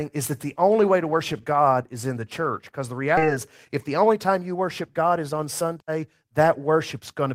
is that the only way to worship God is in the church, because the reality is, if the only time you worship God is on Sunday, that worship's going to